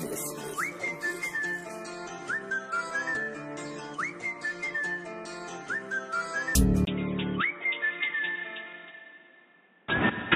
pieces.